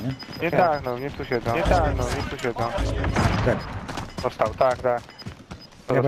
nie? Nie. Nie tak, tak no, nie tu się da. Tak. Dostał, tak, tak. To ja